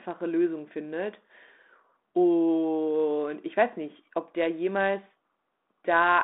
einfache Lösung findet. Und ich weiß nicht, ob der jemals da,